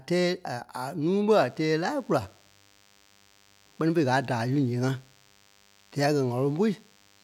tɛ́ɛ à-à núu ɓé a tɛ́ɛ lâai kula kpɛ́ni fêi, gáa daai su ǹyee ŋá. Dɛ́ɛi a kɛ̀ ŋ̀aloŋ pûi